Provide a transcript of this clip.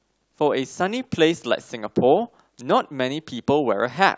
for a sunny place like Singapore not many people wear a hat